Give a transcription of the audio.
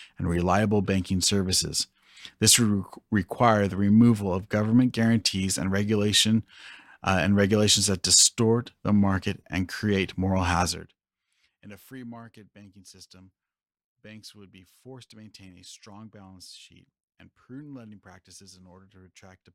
and reliable banking services. This would re- require the removal of government guarantees and regulation uh, and regulations that distort the market and create moral hazard. In a free market banking system, banks would be forced to maintain a strong balance sheet and prudent lending practices in order to attract